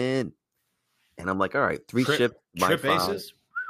And I'm like, all right, three trip, ship, trip aces.